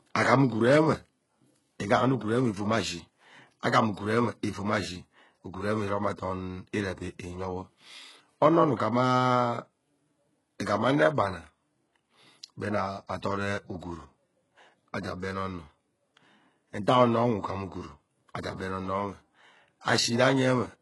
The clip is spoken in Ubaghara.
aghame ugwumewe aghayene ugwuru ivuu mme ashi ugwuru nwe iromadom irevi iyewo onono ughanea ighanaa anegbema be nna adot ugwuru agee agbeh ono ntak ono nwe ashi ranyenwe